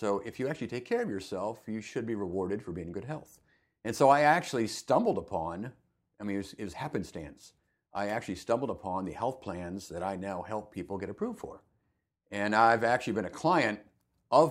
so if you actually take care of yourself, you should be rewarded for being in good health. And so I actually stumbled upon, I mean, it was, it was happenstance. I actually stumbled upon the health plans that I now help people get approved for. And I've actually been a client of